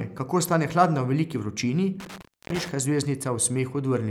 kako ostane hladna v veliki vročini, zvezdnica v smehu odvrnila: